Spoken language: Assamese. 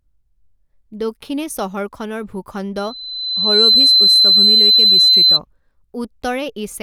দক্ষিণে চহৰখনৰ ভূখণ্ড হ'ৰ'ভিচ উচ্চভূমিলৈকে বিস্তৃত, উত্তৰে ই